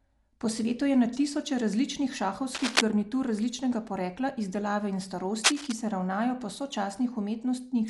Po svetu je na tisoče različnih šahovskih garnitur različnega porekla, izdelave in starosti, ki se ravnajo po sočasnih umetnostnih